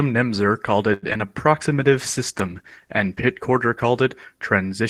Nemser called it an "approximative system" and Pit Corder called it "transitional